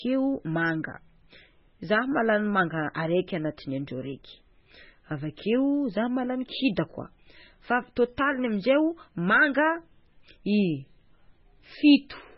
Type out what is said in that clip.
avakeo manga, zah mahalany manga araiky agnatin'ny andro araiky avakeo zah mahalany kida koa, fa totaliny amizay o manga i fito,